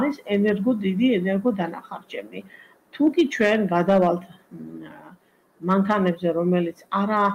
არის ენერგო დიდი ენერგო დანახარჯები თუკი ჩვენ გადავალთ მანქანებზე რომელიც არა